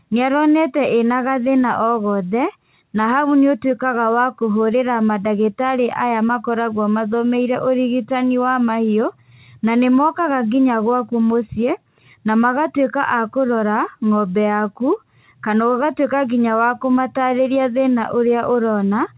nĩ aronete ĩna gathĩna ogothe, na hau nĩ ũtuĩkaga wa kũhũrĩra mandagĩtarĩ aya makoragwo mathomeire ũrigitani wa mahiũ, na nĩ mokaga nginya gwaku mũciĩ na magatuĩka akũrora ng'ombe yaku, kana ũgatuĩka nginya wa kũmatarĩria thĩna ũrĩa ũrona,